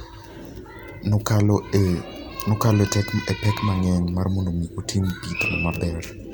ne okalo e pek mang'eny mar mondo mi otim gini maber.